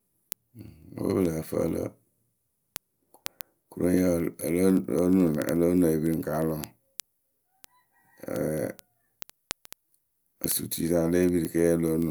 kwe ŋwe fǝǝlǝ kɨroŋyǝ wɔ ǝ lǝǝ o lóo nuŋ epiri ŋwɨ ka lɔ osutuyǝ sa e lée piri ke o lóo nuŋ